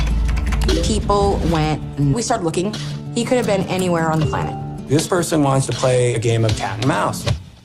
People went we started looking. He could have been anywhere on the planet. This person wants to play a game of cat and mouse,